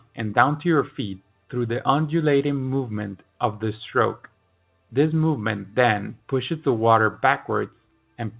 and down to your feet through the undulating movement of the stroke. This movement then pushes the water backwards and